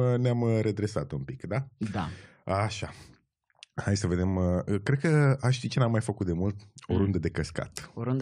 ne-am redresat un pic, da? Da. Așa. Hai să vedem. Uh, uh, cred că aș ști ce n-am mai făcut de mult. O mm. rundă de căscat. O rundă